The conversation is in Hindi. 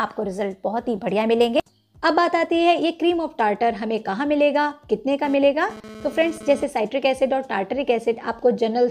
आपको रिजल्ट बहुत ही बढ़िया मिलेंगे अब बात आती है ये क्रीम ऑफ टार्टर हमें कहाँ मिलेगा कितने का मिलेगा तो फ्रेंड्स जैसे साइट्रिक एसिड और टार्टरिक एसिड आपको जनरल